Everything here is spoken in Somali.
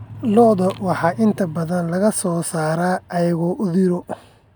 Lo'da lo'da waxaa inta badan laga soo saaraa aagga Uthiru.